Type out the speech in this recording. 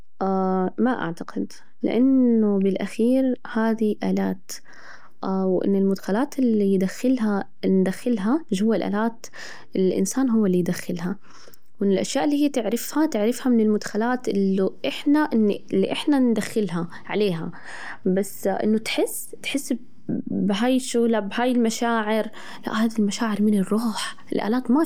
ما أعتقد، لأنه بالآخير هذي الآلات، والمدخلات اللي يدخلها ندخلها جوة الآلات، الإنسان هو اللي يدخلها، ومن الأشياء اللي هي تعرفها، تعرفها من المدخلات اللي إحنا، اللي إحنا ندخلها عليها، بس إنه تحس، تحس بهاي الشولة، بهاي المشاعر، لا هذي المشاعر من الروح، الآلات ما